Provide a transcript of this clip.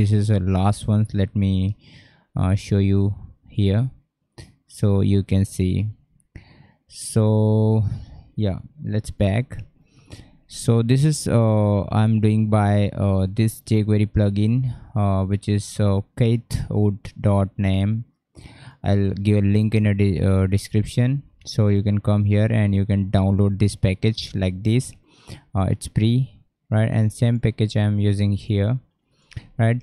this is the last one let me uh, show you here so you can see so yeah let's back so this is uh, I'm doing by uh, this jQuery plugin uh, which is uh, keith-wood.name I'll give a link in a de uh, description so you can come here and you can download this package like this uh, it's free right and same package I'm using here right